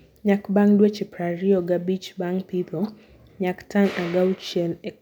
Nyak bang dweche prariyo gabich bang pitho- Nyak: Tan apagauchiel